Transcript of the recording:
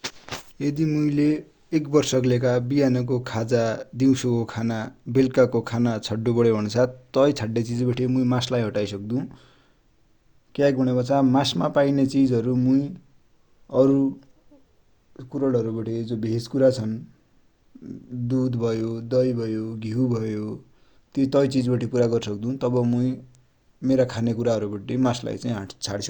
यदि मुइले एक बर्स कि लेखा बिहान को खाजा, दिउसो को खाना, बेलुका को खाना छाड्डू पर्यो भनेपछा तै खाने चिज बठे मुइ मासु लाइ हटाइसक्दु, क्या कि भनेपछा मासु माइ पाइने चिज हरु मुइ अर्को जो भेज कुराहरु छन दुध भयो, दहि भयो, घ्यु भयो, तै चिज बठे पुर गर्सक्दु । तब मुइ मेरा खाने कुरा बठे माशु लाइ छाडीसक्दु